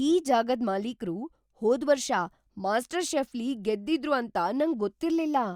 ಈ ಜಾಗದ್ ಮಾಲೀಕ್ರು ಹೋದ್ವರ್ಷ ಮಾಸ್ಟರ್ ಷೆಫ್‌ಲಿ ಗೆದ್ದಿದ್ರು ಅಂತ ನಂಗೊತ್ತಿರ್ಲಿಲ್ಲ!